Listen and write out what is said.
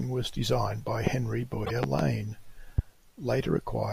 was designed by Henry Bowyer Lane, later acquired